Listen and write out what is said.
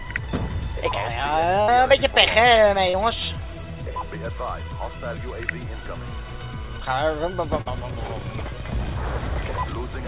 Ik heb eh, een beetje pech hè, mee jongens. Ga Losing